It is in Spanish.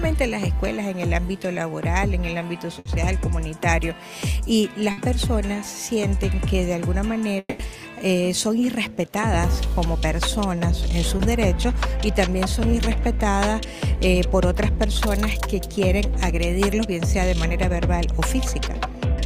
en las escuelas, en el ámbito laboral, en el ámbito social, comunitario. Y las personas sienten que de alguna manera eh, son irrespetadas como personas en sus derechos y también son irrespetadas eh, por otras personas que quieren agredirlos, bien sea de manera verbal o física.